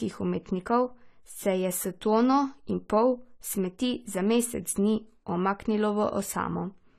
umetnikov se je s tono in pol smeti za mesec dni umaknilo v osamo.